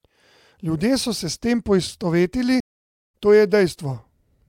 Ljudje so se s tem poistovetili, to je dejstvo.